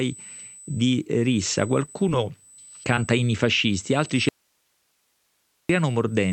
di rissa, qualcuno canta inni fascisti, altri Adriano Mordenti,